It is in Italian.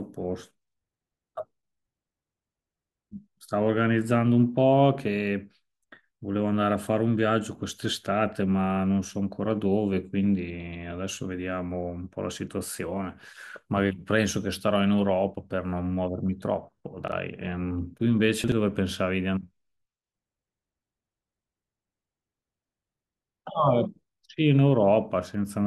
a posto. Stavo organizzando un po' che volevo andare a fare un viaggio quest'estate, ma non so ancora dove, quindi adesso vediamo un po' la situazione. Ma penso che starò in Europa per non muovermi troppo, dai. Ehm, tu invece dove pensavi di andare? No, sì, in Europa, senza